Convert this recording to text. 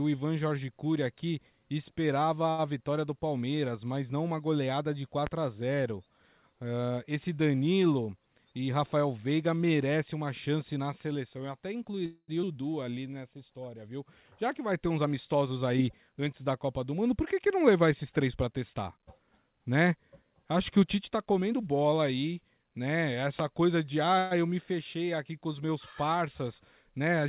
o Ivan Jorge Cury aqui esperava a vitória do Palmeiras, mas não uma goleada de 4 a 0. Uh, ah, esse Danilo, e Rafael Veiga merece uma chance na seleção. Eu até incluiria o Dudu ali nessa história, viu? Já que vai ter uns amistosos aí antes da Copa do Mundo, por que, que não levar esses três para testar? Né? Acho que o Tite tá comendo bola aí, né? Essa coisa de, ah, eu me fechei aqui com os meus parças, né? A